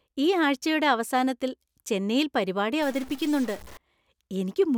ഈ ആഴ്ച യുടെ അവസാനത്തിൽ ചെന്നൈയിൽ പരിപാടി അവതരിപ്പിക്കുന്നുണ്ട്, എനിക്ക്